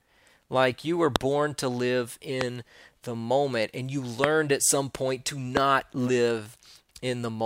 Like you were born to live in the moment and you learned at some point to not live in the